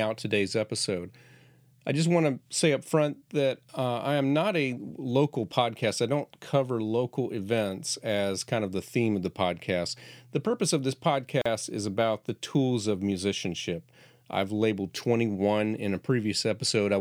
out today's episode. I just want to say up front that uh, I am not a local podcast. I don't cover local events as kind of the theme of the podcast. The purpose of this podcast is about the tools of musicianship. I've labeled 21 in a previous episode. I